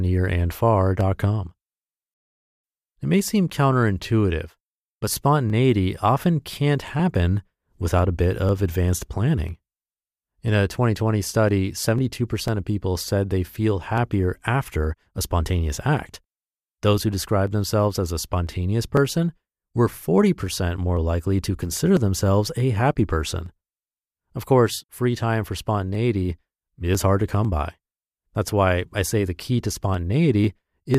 nirandfar.com. It may seem counterintuitive, but spontaneity often can't happen without a bit of advanced planning. In a 2020 study, 72% of people said they feel happier after a spontaneous act. Those who describe themselves as a spontaneous person were 40% more likely to consider themselves a happy person. Of course, free time for spontaneity is hard to come by. That's why I say the key to spontaneity is